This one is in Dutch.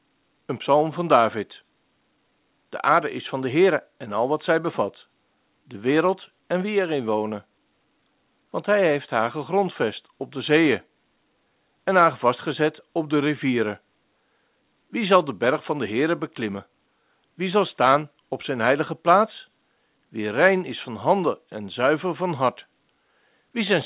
Een psalm van David. De aarde is van de Heere en al wat zij bevat, de wereld en wie erin wonen. Want hij heeft haar gegrondvest op de zeeën en haar vastgezet op de rivieren. Wie zal de berg van de Heere beklimmen? Wie zal staan op zijn heilige plaats? Wie rein is van handen en zuiver van hart. Wie zijn